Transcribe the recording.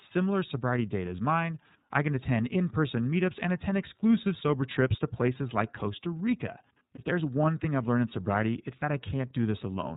similar sobriety date as mine. I can attend in person meetups and attend exclusive sober trips to places like Costa Rica. If there's one thing I've learned in sobriety, it's that I can't do this alone.